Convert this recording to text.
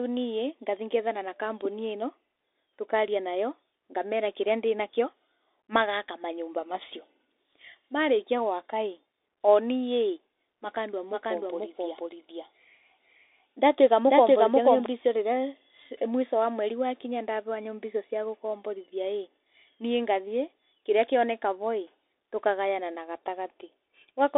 niĩ ngathiĩ ngethana na kamboni ĩno tũkaria nayo ngamera kĩrĩa ndĩnakĩo magaka manyũmba macio. Marĩkia gwaka o niĩ makandua mũkomborithia, ndatuĩka mũkomborithia wa nyũmba icio rĩrĩa mũico wa mweri wakinya ndaheo mbeca icio cia gũkomborithia ĩ niĩ ngathiĩ kĩrĩa kĩoneka ho tũkagayana na gatagatĩ. Akorwo